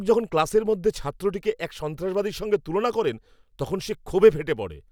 যখন ক্লাসের মধ্যে ছাত্রটিকে এক সন্ত্রাসবাদীর সঙ্গে তুলনা করেন, তখন সে ক্ষোভে ফেটে পড়ে।